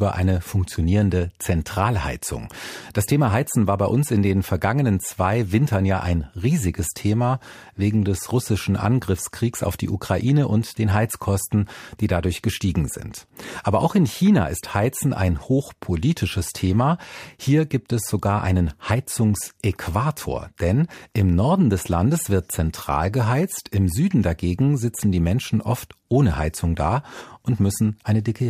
über eine funktionierende Zentralheizung. Das Thema Heizen war bei uns in den vergangenen zwei Wintern ja ein riesiges Thema wegen des russischen Angriffskriegs auf die Ukraine und den Heizkosten, die dadurch gestiegen sind. Aber auch in China ist Heizen ein hochpolitisches Thema. Hier gibt es sogar einen Heizungsäquator, denn im Norden des Landes wird zentral geheizt, im Süden dagegen sitzen die die Menschen oft ohne Heizung da und müssen eine dicke